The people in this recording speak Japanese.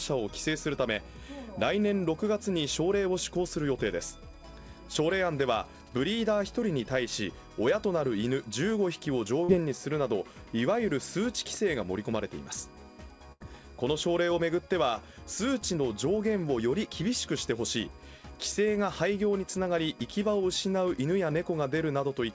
者を規制するため来年6月に奨励を施行する予定です省令案ではブリーダー1人に対し親となる犬15匹を上限にするなどいわゆる数値規制が盛り込まれていますこの症例をめぐっては数値の上限をより厳しくしてほしい規制が廃業につながり行き場を失う犬や猫が出るなどといっ